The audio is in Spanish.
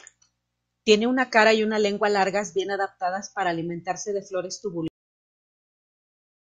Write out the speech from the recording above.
Tienen una cara y una lengua largas bien adaptadas para alimentarse de flores tubulares.